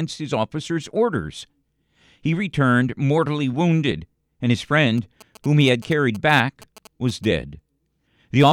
his officer's orders. He returned mortally wounded, and his friend, whom he had carried back, was dead. The